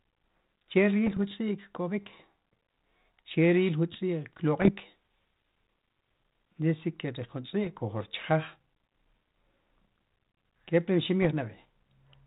che ril wu tz'i' kk'ob'ik che ril wu tz'i' kloqik dice ke jun tz'i' kujrchjaj kepla miximb'ij nab'ey